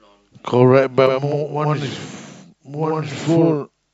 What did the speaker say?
correct but more one is one is four